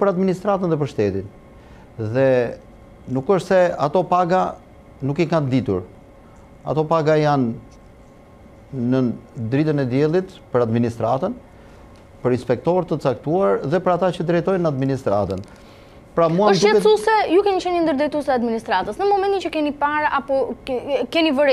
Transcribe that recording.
për administratën dhe për shtetin. Dhe nuk është se ato paga nuk i kanë ditur. Ato paga janë në dritën e djelit për administratën, për inspektorët të caktuar dhe për ata që drejtojnë në administratën. Pra, për shqetë su se ju keni qeni ndërdejtu se administratës, në momenti që keni parë apo keni